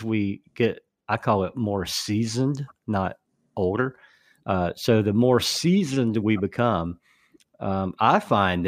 we get, I call it more seasoned, not older. Uh, so the more seasoned we become, um, I find